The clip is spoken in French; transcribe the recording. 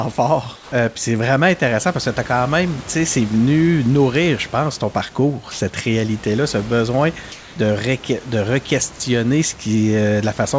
fort. Euh, puis c'est vraiment intéressant parce que tu as quand même, tu sais, c'est venu nourrir, je pense, ton parcours, cette réalité-là, ce besoin de, re de re-questionner ce qui, euh, la façon